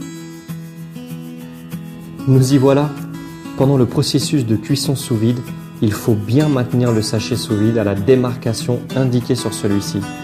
Nous y voilà, pendant le processus de cuisson sous vide, il faut bien maintenir le sachet sous vide à la démarcation indiquée sur celui-ci.